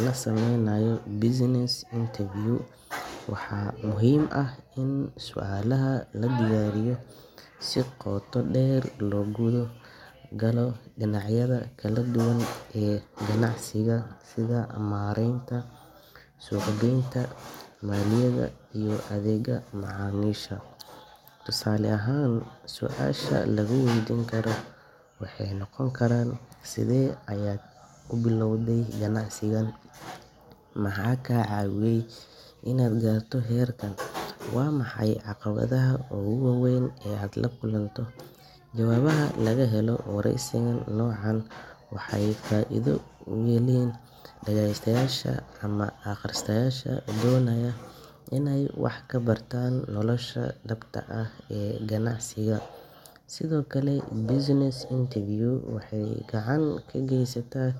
la sameynayo business interview, waxaa muhiim ah in su’aalaha la diyaariyo si qoto dheer loogu gudo galo dhinacyada kala duwan ee ganacsiga sida maaraynta, suuq-geynta, maaliyadda, iyo adeegga macaamiisha. Tusaale ahaan, su’aalaha laga weydiin karo waxay noqon karaan: Sidee ayaad u bilowday ganacsigaaga? Maxaa kaa caawiyay inaad gaarto heerkan? Waa maxay caqabadaha ugu waaweyn ee aad la kulanto? Jawaabaha laga helo wareysiga noocan ah waxay faa’iido u yihiin dhagaystayaasha ama akhristayaasha doonaya inay wax ka bartaan nolosha dhabta ah ee ganacsiga. Sidoo kale, business interview waxay gacan ka geysataa